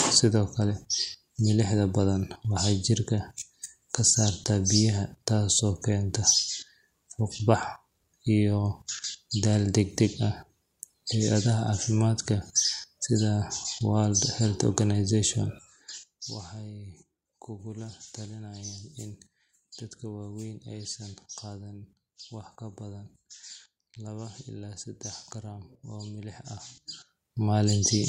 Sidoo kale, milixda badan waxay jirka ka saartaa biyaha taasoo keenta fuuqbax iyo daal degdeg ah. Hay’adaha caafimaadka sida World Health Organization waxay kugula talinayaan in dadka waaweyn aysan qaadan wax ka badan laba ilaa saddex gram oo milix ah maalintii